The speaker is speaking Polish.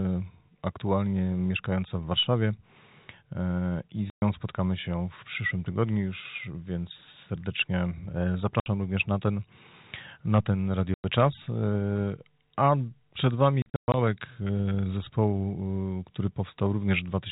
aktualnie mieszkająca w Warszawie. E, i z nią spotkamy się w przyszłym tygodniu już, więc serdecznie e, zapraszam również na ten, na ten radiowy czas. E, a przed Wami kawałek zespołu, który powstał również w